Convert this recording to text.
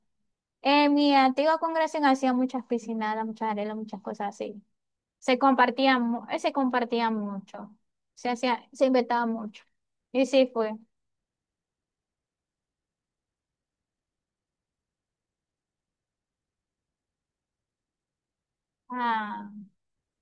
en mi antigua congregación hacía muchas piscinadas, muchas arenas, muchas cosas así. Se compartía, mu- eh, se compartía mucho. Se hacía, se inventaba mucho. Y sí fue. Ah.